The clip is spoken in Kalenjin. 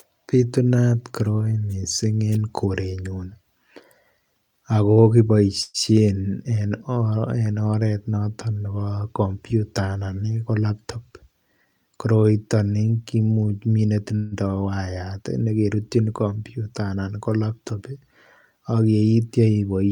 Bitunat mising koroi en korenyun ago kiboisien en oret noton nebo kompyuta anan ko laptop koroiton kimuch miten netindoi wayat nekerutyin kompyuta anan ko laptop ak yeitya